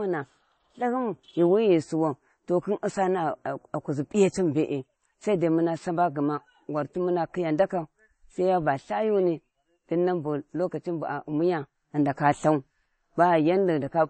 mana lthahi mana ghuwi ghi suwan ta khin usani a kuzi p`iyatin bee sai daimuna saba ngwartin guma muna khinya ndaka sai gma ya baga llhayuni ghi ndaka lllthau ba yaudi ghi ndaka